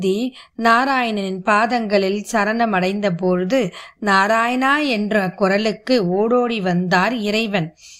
நாராயணனின் பாதங்களில் சரணமடைந்த பொழுது நாராயணா என்ற குரலுக்கு ஓடோடி வந்தார் இறைவன்